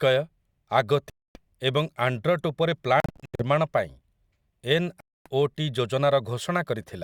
ଆଗତି ଏବଂ ଆଣ୍ଡ୍ରଟ୍ ଉପରେ ପ୍ଲାଣ୍ଟ୍ ନିର୍ମାଣପାଇଁ ଏନ୍ଆଇଓଟି ଯୋଜନାର ଘୋଷଣା କରିଥିଲା